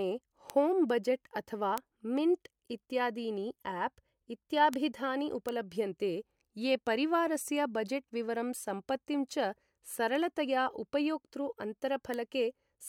home budget अथवा Mint इत्यादीनि app इत्याभिधानि उपलभ्यन्ते, ये परिवारस्य बजेट् विवरं सम्पत्तिं च सरलतया उपयोक्तृ अन्तरफलके